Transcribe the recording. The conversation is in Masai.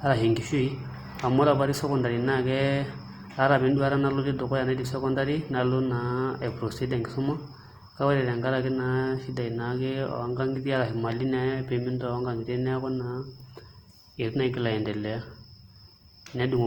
arashu enkishui amu ore apa atii secondary naata apa enduata nalotie dukuya tenaidip secondary nalo naa aiproceed enkisuma kake ore naa tengaraki na shidai ongang'itie arashu imali naa piimin toonkang'itie neeeku naa itu naa aigil aiendelea nedung'okino